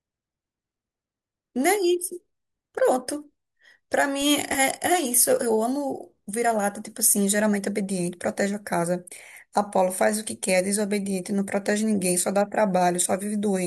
Não é isso. Pronto. Pra mim é, é isso. Eu amo vira-lata, tipo assim, geralmente obediente, protege a casa. Apolo faz o que quer, desobediente, não protege ninguém, só dá trabalho, só vive